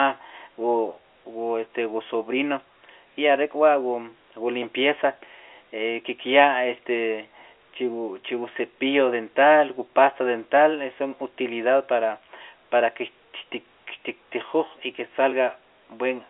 wu, wuk, wu sobrino i are'k'wa' wu limpiesa kikyaa este chu wu cepillo dental pasta dental tenga utilidad para ke xti, xtik tijuj y ke salga buen